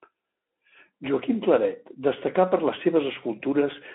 Joaquim Claret destacà per les seves escultures